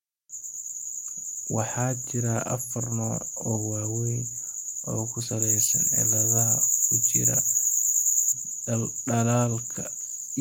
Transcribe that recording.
Waxaa jira afar nooc oo waaweyn oo ku salaysan cilladaha ku jira dhaldhalaalka